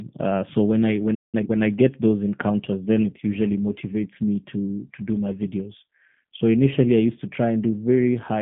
uh, so when I when I when I get those encounters, then it usually motivates me to to do my videos. So initially, I used to try and do very high